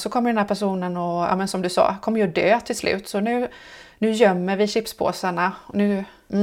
så kommer den här personen och, ja, men som du sa, kommer ju dö till slut. Så nu, nu gömmer vi chipspåsarna. Nu,